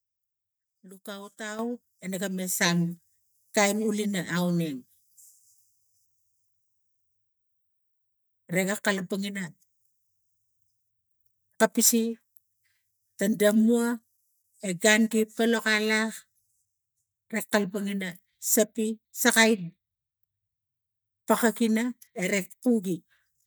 lukaut au ra ga measan kain ulina auning riga kabang pina kapisi tang dang mug a gun gik kolo ala re kalapang ina sopi sakai pakuk ina erek kugi